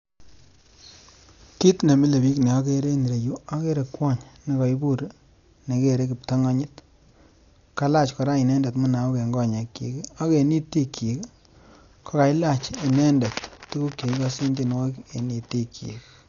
Kit nemilebik neokere en ireyu, okere kwony nekoibur nekere kiptong'onyit. Kailach kora inendet munaok en konyekyik ak en itikyik, kokailach inendet tuguk chekikosen tienwogik en itikyik.